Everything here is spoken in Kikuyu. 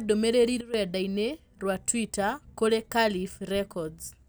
ndũmĩrĩri rũrenda-inī rũa tũita kũrĩ calif records